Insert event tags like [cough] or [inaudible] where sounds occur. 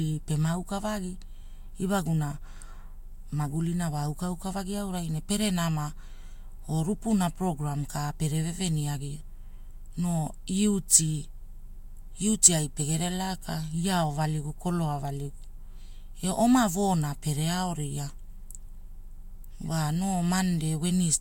pema aoka vagi. Iwaguna, magulina wa aoka aoka vagi auraine pere nama, [hesitation] rupana prograam ka pere veveniagia, noo yutii, yutii ai pegere laka, iao valigu koloa valigu, e oma voona pere aoria. Wa noo Mandei Wenisdei